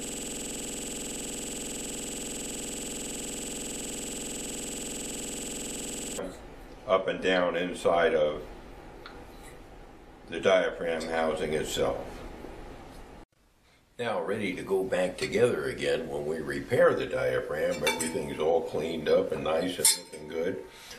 inside up and down inside of the diaphragm housing itself. Now ready to go back together again when we repair the diaphragm, everything's all cleaned up and nice and looking good.